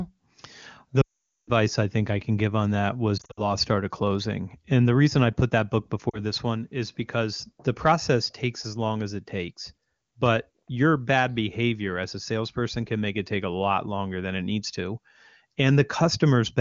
The advice I think I can give on that was The Lost Art of Closing. And the reason I put that book before this one is because the process takes as long as it takes, but your bad behavior as a salesperson can make it take a lot longer than it needs to. And the customer's